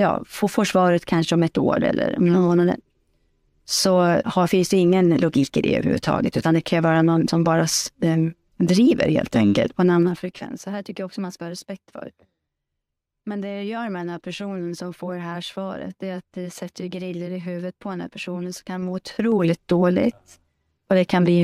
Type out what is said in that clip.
ja, får, får svaret kanske om ett år eller om någon månad så har, finns det ingen logik i det överhuvudtaget, utan det kan vara någon som bara um, driver helt enkelt på en annan frekvens. Så här tycker jag också man ska ha respekt för. Men det jag gör med den här personen som får det här svaret, det är att det sätter griller i huvudet på den här personen som kan må otroligt dåligt. Och det kan bli en